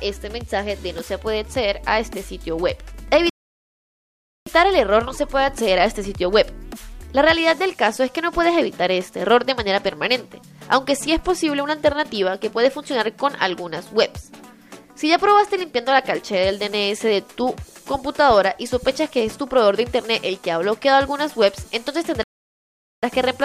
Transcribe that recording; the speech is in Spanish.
este mensaje de no se puede acceder a este sitio web. Evitar el error no se puede acceder a este sitio web. La realidad del caso es que no puedes evitar este error de manera permanente, aunque sí es posible una alternativa que puede funcionar con algunas webs. Si ya probaste limpiando la calchera del DNS de tu computadora y sospechas que es tu proveedor de internet el que ha bloqueado algunas webs, entonces tendrás que reemplazar